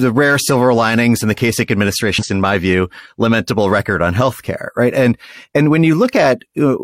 the rare silver linings in the Kasich administration's least in my view, lamentable record on healthcare, right? And and when you look at uh,